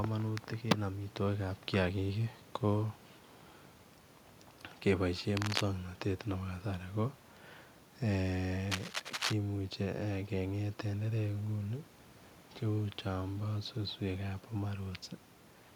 kamanutik en amitwagik ab kiagik ii ko kebaishen musannatet nebo kasari ko kimuchei eeh kengeeth tenderek che uu chaambo suswek ab [boma rods]